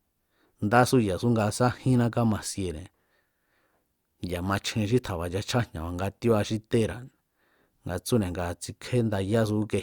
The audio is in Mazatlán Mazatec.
ndású ya̱su̱ nga sá jínná kámasiene̱ ya̱ machjen xí tja̱ba̱ ya chjájña̱ba̱ nga tíóa xí téra̱ne̱ nga tsúne̱ nga tsikjendayásu íke